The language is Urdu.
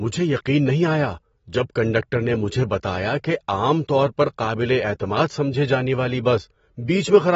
مجھے یقین نہیں آیا جب کنڈکٹر نے مجھے بتایا کہ عام طور پر قابل اعتماد سمجھی جانے والی بس بیچ میں خراب